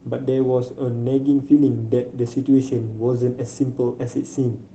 but there was a nagging feeling that the situation wasn't as simple as it seemed